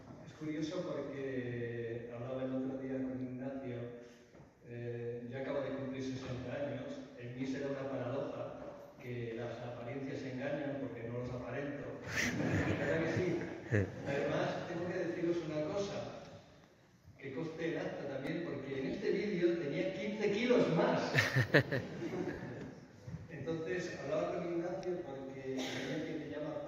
Es curioso porque hablaba el otro día con Ignacio, eh, ya acabo de cumplir 60 años, en mí será una que las apariencias engañan porque no los aparento. que sí? Además, tengo que deciros una cosa, que coste el acta también, porque en este vídeo tenía 15 kilos más. Entonces, hablaba con Ignacio porque tenía que me llama